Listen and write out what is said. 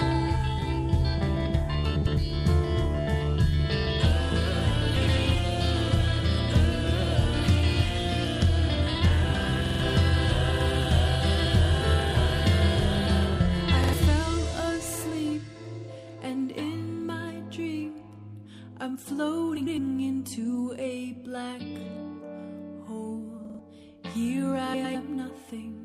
floating into a black hole. Here I am, nothing,